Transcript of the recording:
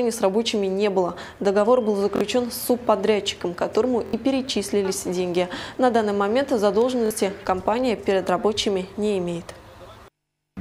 с рабочими не было. Договор был заключен с субподрядчиком, которому и перечислились деньги. На данный момент задолженности компания перед рабочими не имеет.